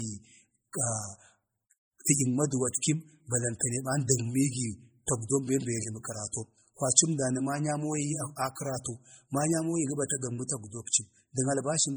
gi tədyək maduwatkim baran tane ba dan migi tagwdon bem be ya jləmək kəratou. kwaci əmdani manyamonyi a kərato, manyamonyi gə bata gagmigcəm dən albashəm